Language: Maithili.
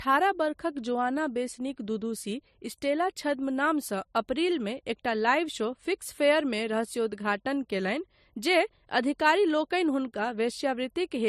अठारह वर्षक जोआना बेसनिक दुदुशी, स्टेला छद्मनामसँ अप्रिलमे एकटा लाइव शो 'फ़िक्स फ़ेयर'मे रहस्योद्घाटन कयलनि जे अधिकारीलोकनि हुनका वेश्यावृतिक